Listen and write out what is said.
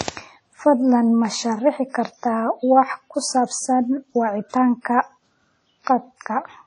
fadlan ma sharaxi kartaa wax ku saabsan wacitaanka kartida